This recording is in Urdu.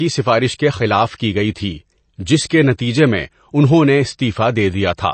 کی سفارش کے خلاف کی گئی تھی جس کے نتیجے میں انہوں نے استعفا دے دیا تھا۔